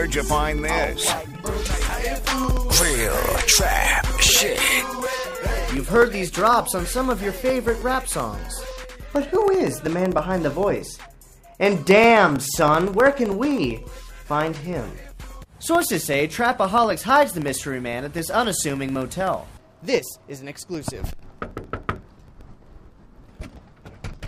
you find this? Real trap shit. You've heard these drops on some of your favorite rap songs. But who is the man behind the voice? And damn, son, where can we find him? Sources say Trapaholics hides the mystery man at this unassuming motel. This is an exclusive.